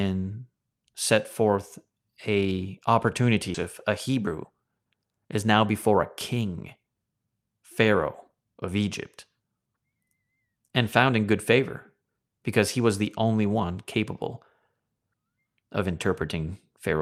can set forth a opportunity a Hebrew, is now before a king Pharaoh of Egypt and found in good favor because he was the only one capable of interpreting Pharaoh's